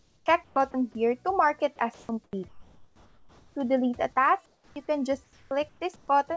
check button here to mark it as complete. To delete a task, you can just click this button